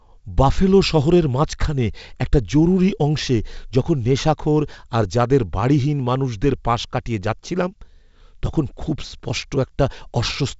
buffalo শহরের মাঝখানে একটা জরুরি অংশে যখন নেশাখোর আর যাদের বাড়িহীন মানুষদের পাশ কাটিয়ে যাচ্ছিলাম, তখন খুব স্পষ্ট একটা অস্বস্তি